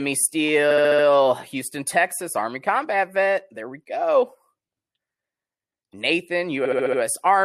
Steele, Houston, Texas, Army Combat Vet. There we go. Nathan, U.S.